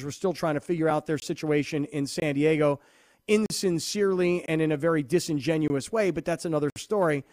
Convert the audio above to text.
were still trying to figure out their situation in San Diego insincerely and in a very disingenuous way, but that's another story.